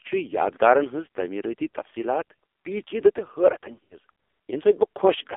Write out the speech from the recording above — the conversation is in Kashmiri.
چھ یادگارن ہنٛز تٲمیرٲتی تفصیلات پیچیدٕ تہٕ حیرت انگیز، ییٚمہ سۭتۍ بہٕ خوش